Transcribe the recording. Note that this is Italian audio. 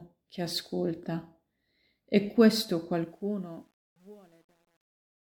che ascolta e questo qualcuno vuole dare a noi cose